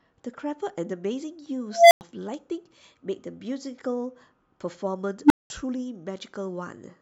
the clever and amazing use of lighting made the musical performance truly magical one